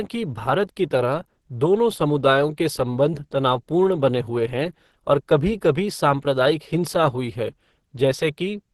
भारत की तरह, दोनों समुदायों के संबंध तनावपूर्ण बने हुए हैं और कभी कभी सांप्रदायिक हिंसा हुई है, जैसे कि